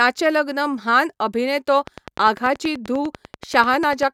ताचें लग्न म्हान अभिनेतो आघाची धूव शाहनाजा